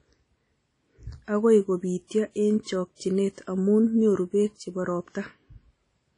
Agoi kobityo eng chokchinet amu nyuru beek chebo robta